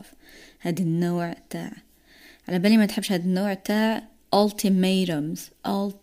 هاد النوع تاع على بالي ما تحبش هاد النوع تاع ultimatums